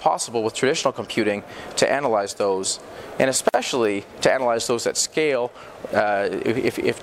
impossible, with traditional computing to analyze those, and especially to analyze those at scale, uh, if, if,